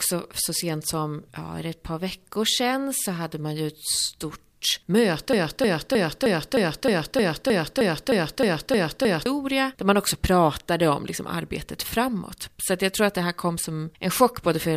också så sent som ja, ett par veckor sedan så hade man ju ett stort möte historia där man också pratade om liksom arbetet framåt. Så att jag tror att det här kom som en chock både för